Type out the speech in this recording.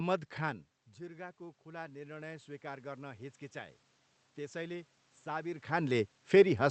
अहमद खान जिर्गाको खुला निर्णय स्वीकार गर्न हिचकिचाए, त्यसैले साबिर खानले फेरि